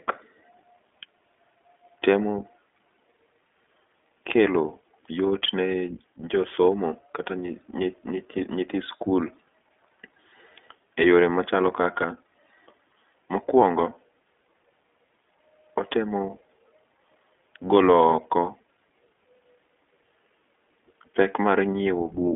temo kelo yot ne josomo kata ne nyithi skul e yore machalo kaka, mokuongo' otemo golo oko pek mar nyiewo buge